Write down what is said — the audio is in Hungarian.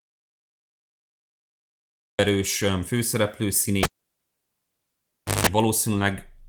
szegmenst, erős ö, főszereplő színész, valószínűleg